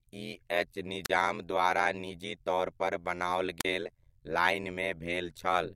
HEH. Nizam द्वारा निजी तौर पर बनाओल गेल लाइनमे भेल छल।